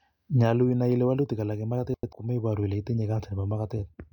Nyolu in nai ile walutik alak en magatet komo iboru kole itinye kansa nebo magatet